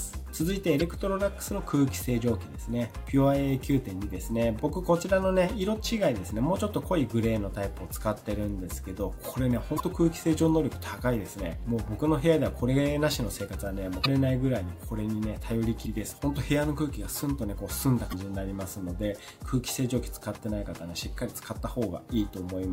す。続いてレクトロラックスの空気清浄機ですね。ピュア A9.2 ですね。僕こちらのね、色違いですね。もうちょっと濃いグレーのタイプを使ってるんですけど、これね、ほと空気清浄能力高いですね。もう僕の部屋ではこれなしの生活はね、もうれないぐらいにこれにね、頼りきりです。ほんと部屋の空気がスンとね、こう澄んだじになりますので、空気清浄機使ってない方ね、しっかり使った方がいいと思い